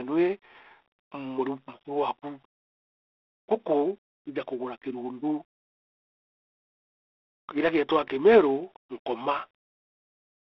noe mu mukuru waku. Guku, ija kugura kirundu ira igeetwa na kimiiru nkoma.